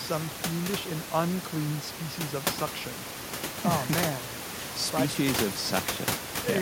some fiendish and unclean species of suction. Oh, man. species like, of suction. Yeah.